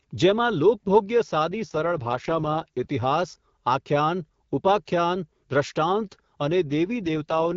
જેમાં લોકભોગ્ય સાદી સરળ ભાષામાં ઈતિહાસ, આખ્યાન, ઉપાખ્યાન, દ્રષ્ટાંત અને દેવી દેવતાઓની